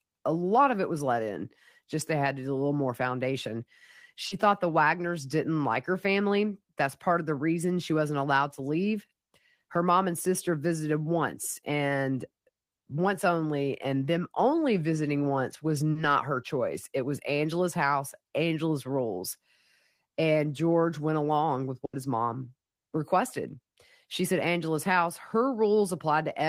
a lot of it was let in. Just they had to do a little more foundation. She thought the Wagners didn't like her family. That's part of the reason she wasn't allowed to leave. Her mom and sister visited once and once only, and them only visiting once was not her choice. It was Angela's house, Angela's rules. And George went along with what his mom requested. She said Angela's house, her rules applied to